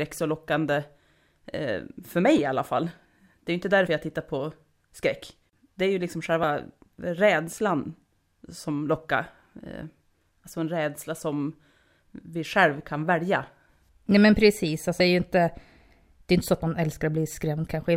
så lockande eh, för mig i alla fall. Det är ju inte därför jag tittar på skräck. Det är ju liksom själva rädslan som lockar. Eh, alltså en rädsla som vi själv kan välja. Nej men precis, alltså är ju inte, det är inte så att man älskar att bli skrämd kanske i